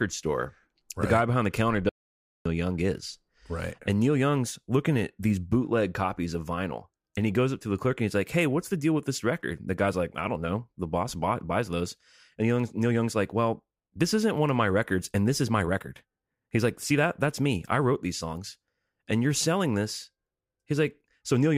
store. Right. The guy behind the counter doesn't Neil Young is. Right. And Neil Young's looking at these bootleg copies of vinyl. And he goes up to the clerk and he's like, Hey, what's the deal with this record? The guy's like, I don't know. The boss bought, buys those. And Neil Young's, Neil Young's like, Well, this isn't one of my records, and this is my record. He's like, See that? That's me. I wrote these songs, and you're selling this. He's like, So Neil